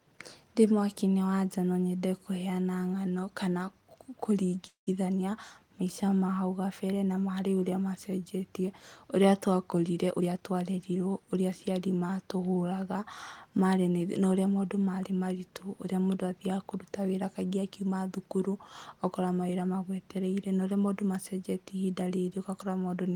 Ndĩ mwaka-inĩ wa nja no nyende kũheana ng'ano kana kũringithania maica mahau kabere na marĩũ ũrĩa macenjetie, ũrĩa twakũrire, ũrĩa twarerirwo, ũrĩa aciari matũhũraga marĩ na ũrĩa maũndũ marĩ maritũ, ũrĩa mũndũ athiaga kũruta wĩra kaingĩ akiuma thukuru ũgakora mawĩra magwetereire na ũrĩa maũndũ macenjetie ihinda rĩrĩ ũgakora maũndũ